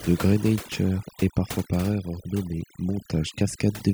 de Greinacher est parfois par erreur nommé montage cascade de